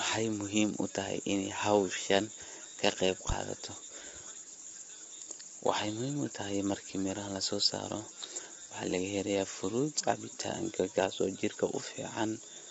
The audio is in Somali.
Maxay muhim utahy ini howshan kaqeb qadhato, waxay muhim utahay mirki miraha lasosaro, waxa laga helaya fruits cabitanka kaso jirka ufican